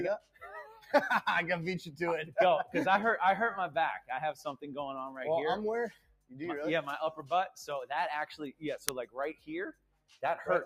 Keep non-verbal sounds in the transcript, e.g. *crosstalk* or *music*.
*laughs* I got beat you to it. go, because I hurt I hurt my back. I have something going on right well, here. I'm where you do my, really? Yeah, my upper butt. So that actually, yeah. So like right here, that hurt. Right